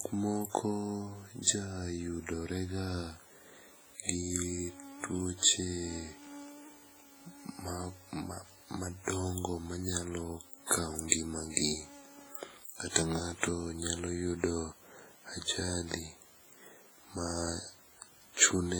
moko ja yudorega gi tuoche madongo manyalo kawo ngimagi kata ng'ato nyalo yudo ajali machuno